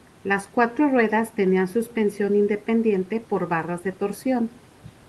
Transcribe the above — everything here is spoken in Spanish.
Las cuatro ruedas tenían suspensión independiente por barras de torsión.